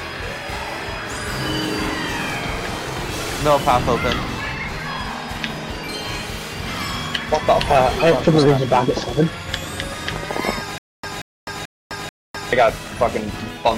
No path open. What the fuck? I have the reason back at seven. got fucking bumped